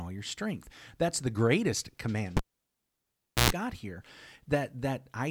all your strength. That's the greatest commandment got here. That that